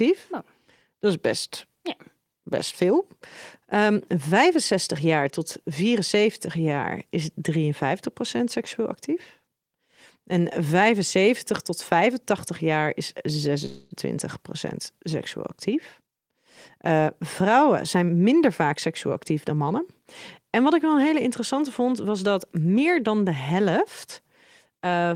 actief. dat is best, ja. best veel. 65 ehm, jaar tot 74 jaar is 53% seksueel actief. En 75 tot 85 jaar is 26% seksueel actief. Eh, vrouwen zijn minder vaak seksueel actief dan mannen. En wat ik wel een hele interessante vond, was dat meer dan de helft eh,